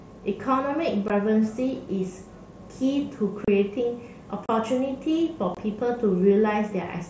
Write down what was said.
economic vibrancy is key to creating opportunity for people to realise their